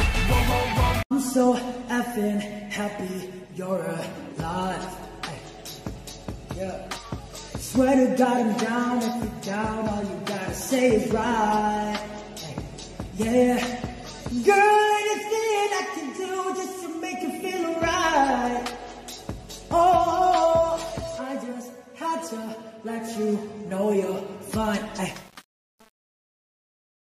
whoa, whoa. I'm so effing happy you're alive. Yeah. Swear to God I'm down if you're down. All you gotta say is right. Hey, yeah, girl, anything I can do just to make you feel alright. Oh, I just had to let you know you're fine. Hey, eh, running circles from my mind.